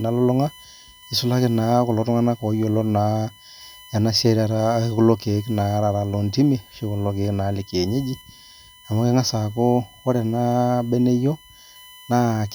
nalulunga, neisulaki naa kulo tunganak ooyiolo naa ena siai oorkeek loo ntimi. Kengas aaku ore ena beneyio neeta